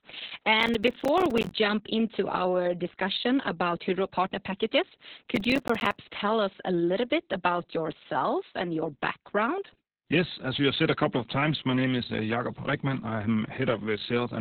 And before we jump into our discussion about Hydro Partner Packages, could you perhaps tell us a little bit about yourself and your background? Yes, as you have said a couple of times, my name is uh, Jacob Reeckmann. I am head of uh, sales and